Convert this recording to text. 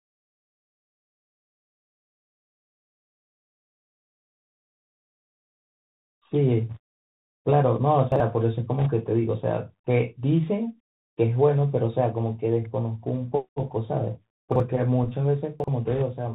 Sí, Claro, no, o sea, por eso es como que te digo, o sea, que dicen que es bueno, pero o sea, como que desconozco un po- poco, ¿sabes? Porque muchas veces, como te digo, o sea,